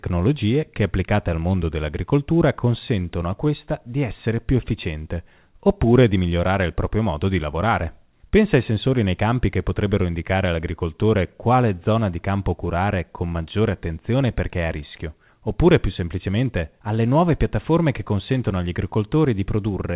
tecnologie che applicate al mondo dell'agricoltura consentono a questa di essere più efficiente, oppure di migliorare il proprio modo di lavorare. Pensa ai sensori nei campi che potrebbero indicare all'agricoltore quale zona di campo curare con maggiore attenzione perché è a rischio, oppure più semplicemente alle nuove piattaforme che consentono agli agricoltori di produrre